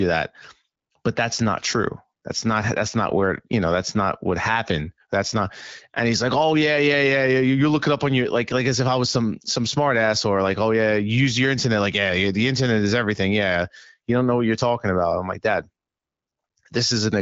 you that, but that's not true. That's not, that's not where, you know, that's not what happened. That's not, and he's like, oh yeah, yeah, yeah, yeah. You, you look it up on your, like, like as if I was some, some smart ass or like, oh yeah, use your internet. Like, yeah, yeah, the internet is everything. Yeah. You don't know what you're talking about. I'm like, dad, this is an